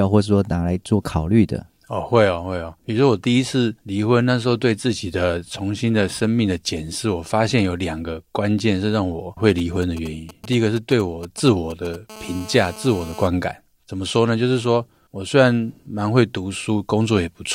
或者说拿来做考虑的？哦，会哦，会哦。比如说我第一次离婚那时候，对自己的重新的生命的检视，我发现有两个关键是让我会离婚的原因。第一个是对我自我的评价、自我的观感，怎么说呢？就是说我虽然蛮会读书，工作也不